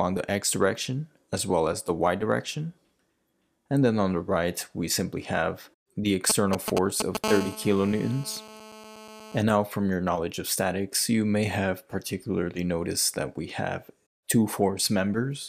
the x direction as well as the y direction. And then on the right, we simply have the external force of 30 kilonewtons. And now from your knowledge of statics, you may have particularly noticed that we have two force members.